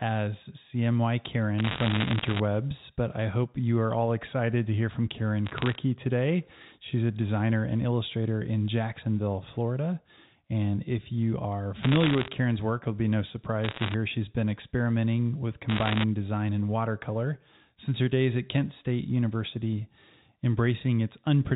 as CMY Karen from the interwebs, but I hope you are all excited to hear from Karen Kurycki today. She's a designer and illustrator in Jacksonville, Florida. And if you are familiar with Karen's work, it'll be no surprise to hear she's been experimenting with combining design and watercolor since her days at Kent State University, embracing its